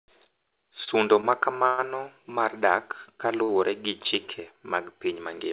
Sundo ma kamano mar dak kaluwore gi chike mag piny mangima,